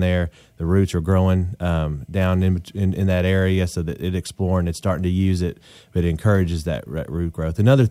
there. The roots are growing um, down in, in, in, that area so that it exploring, it's starting to use it, but it encourages that root growth. Another